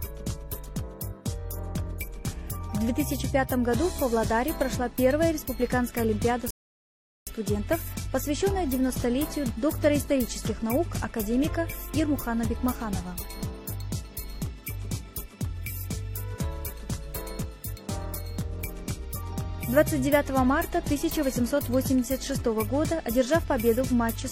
В 2005 году в Павлодаре прошла первая республиканская олимпиада студентов, посвященная 90-летию доктора исторических наук академика Ермухана Бекмаханова. 29 марта 1886 года, одержав победу в матче